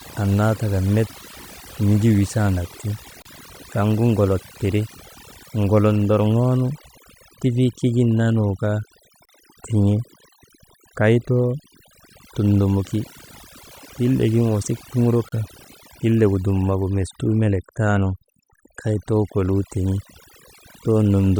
annaa tika met minji wisaandak ti, kaŋgu ŋolot tiri ŋolot ndorŋoonu tifii kijii nun naa nukaa tin̰I kay too tundumuki, hillegin wasik tuŋuruka, hillegu dumnaagu mestuu melek taanu kay too kolii tin̰i, too